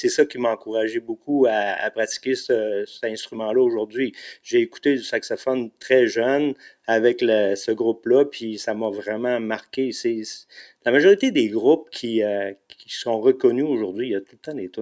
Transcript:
c'est ça qui m'a encouragé beaucoup à, à pratiquer cet instrument-là aujourd'hui. J'ai écouté du saxophone très jeune avec le, ce groupe-là, puis ça m'a vraiment marqué. C'est, la majorité des groupes qui, sont reconnus aujourd'hui, il y a tout le temps des tunes